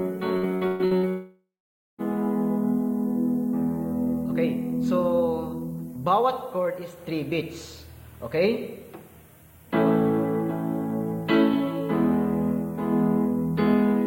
Okay, so bawat chord is 3 beats. Okay?